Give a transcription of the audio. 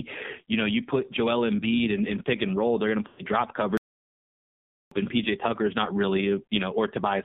You know, you put Joel Embiid in, in pick and roll. They're going to drop covers open. PJ Tucker is not really you know, or Tobias